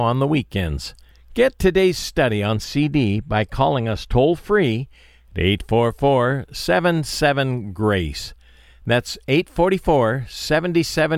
on the weekends. Get today's study on CD by calling us toll free at 844 77 Grace. That's 844 77